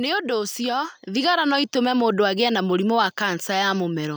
Nĩ ũndũ ũcio, thigara no itũme mũndũ agĩe na mũrimũ wa kanca ya mũmero.